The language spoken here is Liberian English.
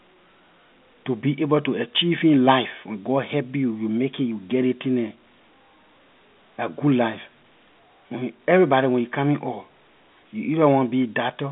to be able to achieve in life when god help you you make it you geh those thing dem dah good life when everybody when you coming op you either one be dahtor